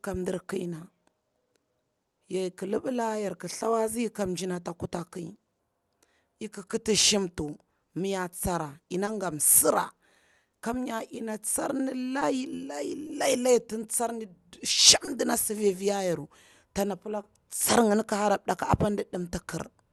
ka mdirkina, ik libila yarki thlawatsi ka mjina ta kutaki, ik kiti shimtu ya tsora, ina ga msira kamnya in tsorni layi layi layi tin tsorni tcha mdina sifi afiya yaru tana pila tsor ngini ki hara ndaku a pa ƙi mdimti kir,